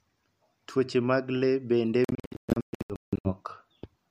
Tuoche mag le bende miyo cham bedo manok.